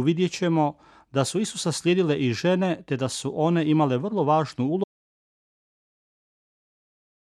uvidjet ćemo da su Isusa slijedile i žene, te da su one imale vrlo važnu ulogu